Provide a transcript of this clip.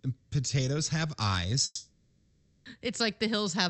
potatoes have eyes. It's like the hills have